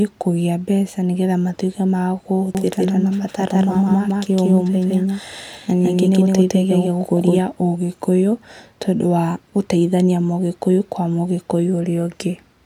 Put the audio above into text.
kũgĩa mbeca nĩgetha mahote makũcihũthĩra na mabataro mao makĩũmũthenya. Na nĩngĩ nĩ gũteithagia gũkũria Ũgĩkũyũ, tondũ wa gũteithania Mũhĩkũyũ kwa Mũgĩkũyũ ũrĩa ũngĩ.